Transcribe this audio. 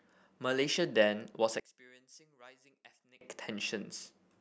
Malaysia then was experiencing rising ethnic tensions